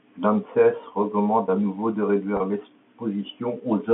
l’ANSES recommande à nouveau de réduire l’exposition aux